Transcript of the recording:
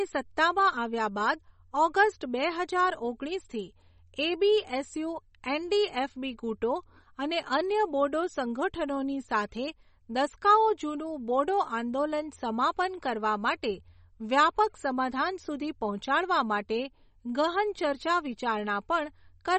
સત્તામાં આવ્યા બાદ ઓગસ્ટ બે હજાર ઓગણીસથી એબીએસયૂ, એનડીએફબી ગુટોં અને અન્ય બોડો સંગઠનોની સાથે દસકાઓ જૂનું બોડો આંદોલન સમાપન કરવા માટે વ્યાપાક સમાધાન સુધી પહોંચાડવા માટે ગહન ચર્ચા વિચારણા પણ